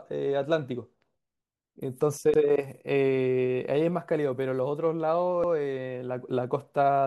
eh, Atlántico. Entonces, eh, ahí es más cálido, pero los otros lados, eh, la, la costa